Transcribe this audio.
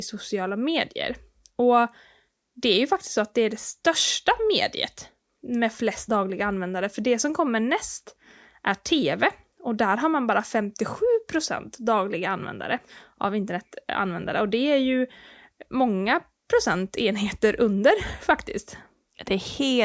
sociala medier. Och det är ju faktiskt så att det är det största mediet med flest dagliga användare, för det som kommer näst är TV. Och där har man bara 57 procent dagliga användare av internetanvändare. Och det är ju många procent enheter under faktiskt. Det är